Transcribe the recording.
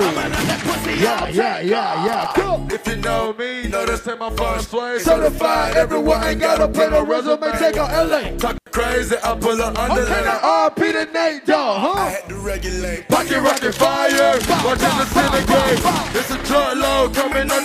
Yeah, yeah, yeah, yeah. If you know me, know this ain't my first way. Certified, everyone ain't got to put no resume. Take a LA. Talk crazy, I pull up under okay, the RP to Nate, dog, huh? I had to regulate. Pocket rocket fire, watch the disintegrate. It's a truck load coming on